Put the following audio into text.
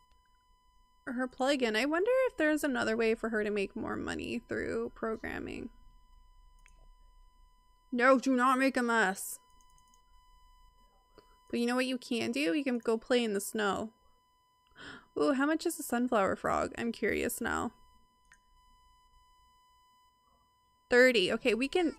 her plugin. I wonder if there's another way for her to make more money through programming. No, do not make a mess. But you know what you can do? You can go play in the snow. Ooh, how much is a sunflower frog? I'm curious now. 30. Okay, we can